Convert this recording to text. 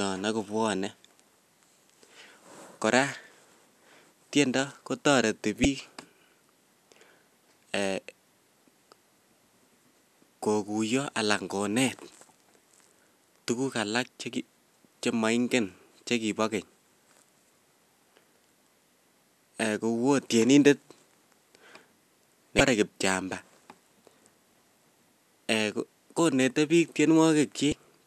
agobwone korak tiendo kotoreti bik koguyo anan konet tukuk alak chemoingen chekibo keny kou ot tienindet nekibore kipchamba eeh konete bik tienwogikyik